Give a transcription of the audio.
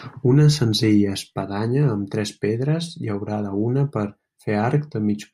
Una senzilla espadanya amb tres pedres, llaurada una per fer arc de mig